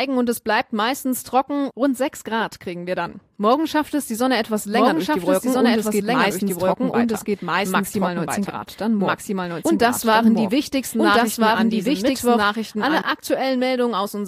und es bleibt meistens trocken. Rund 6 Grad kriegen wir dann. Morgen schafft es die Sonne etwas länger durch die Wolken und es geht meistens trocken weiter. Maximal 19 Grad dann morgen. Und das waren die wichtigsten Nachrichten an diesem Mittwoch. Alle aktuellen Meldungen aus